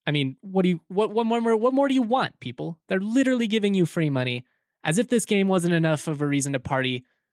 I mean, what do you what what more what more do you want, people? They're literally giving you free money. As if this game wasn't enough of a reason to party.